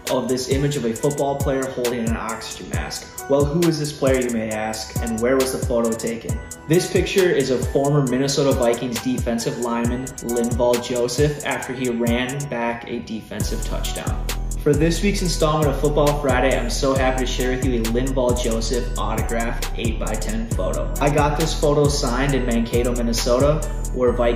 of this image of a football player holding an oxygen mask. Well, who is this player, you may ask, and where was the photo taken? This picture is of former Minnesota Vikings defensive lineman Linval Joseph after he ran back a defensive touchdown. For this week's installment of Football Friday, I'm so happy to share with you a Linval Joseph autographed 8x10 photo. I got this photo signed in Mankato, Minnesota, where